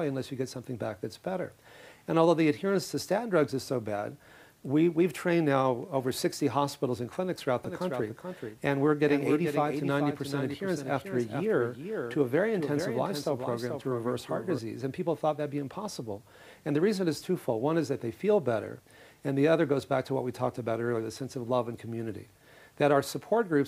unless you get something back that's better. And although the adherence to statin drugs is so bad, we, we've trained now over 60 hospitals and clinics throughout the country, and we're getting 85 to 90% adherence after a year to a very intensive lifestyle program to reverse heart disease. And people thought that'd be impossible. And the reason is twofold. One is that they feel better, and the other goes back to what we talked about earlier, the sense of love and community. That our support groups